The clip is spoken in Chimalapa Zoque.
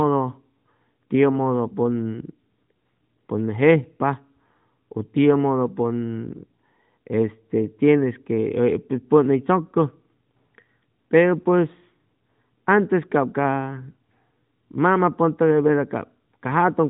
tiʉmʉdʉ pʉn jejpa u tiʉmʉdʉ pʉn este tienes que pʉn hʉy tzʉcʉ pero pues antes cap ca mama pʉn tʉgay verda ca jatʉŋ